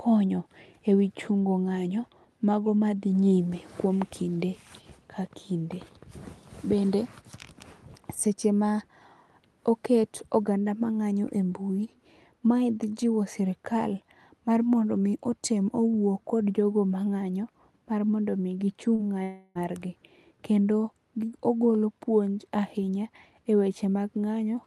konyo e wi chungo ng'anyo mago ma dhi nyime kuom kinde ka kinde. Bende seche ma oket oganda ma ng'anyo e mbui, mae dhi jiwo sirkal mar mondo mi otim owuo kod jogo mang'anyo mar mondo mi gichung ng'anyo mar gi. Kendo ogolo puonj ahinya e weche mag ng'anyo